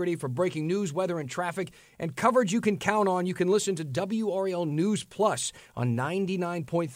for breaking news, weather, and traffic, and coverage you can count on. You can listen to WRAL News Plus on 99.3